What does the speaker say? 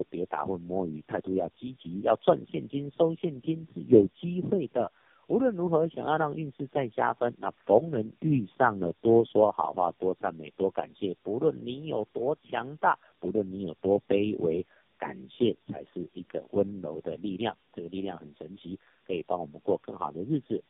别打混摸鱼，态度要积极，要赚现金收现金是有机会的。无论如何，想要让运势再加分，那逢人遇上了多说好话，多赞美，多感谢。不论你有多强大，不论你有多卑微。感谢才是一个温柔的力量，这个力量很神奇，可以帮我们过更好的日子，